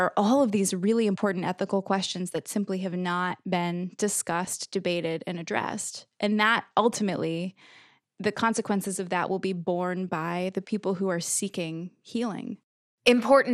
are all of these really important ethical questions that simply have not been discussed, debated, and addressed. And that ultimately, the consequences of that will be borne by the people who are seeking healing. Important